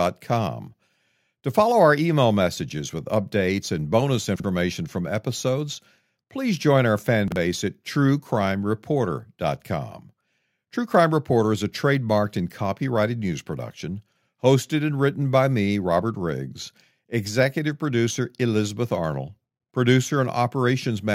To follow our email messages with updates and bonus information from episodes, please join our fan base at truecrimereporter.com. True Crime Reporter is a trademarked and copyrighted news production, hosted and written by me, Robert Riggs, executive producer Elizabeth Arnold, producer and operations